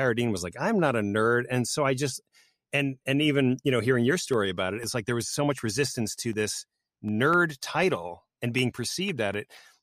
Carradine was like, "I'm not a nerd," and so I just and and even you know hearing your story about it, it's like there was so much resistance to this nerd title and being perceived at it